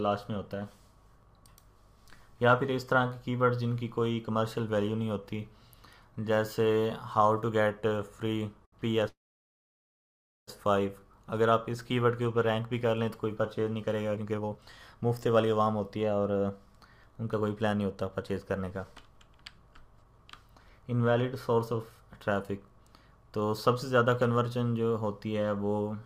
तलाश में होता है या फिर इस तरह के कीवर्ड्स जिनकी कोई कमर्शियल वैल्यू नहीं होती जैसे how to get free P S five अगर आप इस कीवर्ड के ऊपर रैंक भी कर लें तो कोई परचेज नहीं करेगा क्योंकि वो मुफ्त वाली आवाम होती है और उनका कोई प्लान नहीं होता परचेज़ करने का इनवैलिड सोर्स ऑफ ट्रैफिक तो सबसे ज़्यादा कन्वर्जन जो होती है वो